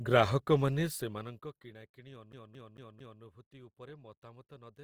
ଗ୍ରାହକମାନେ ସେମାନଙ୍କ କିଣାକିଣି ଅନୁଭୂତି ଉପରେ ମତାମତ ନଦେଲେ,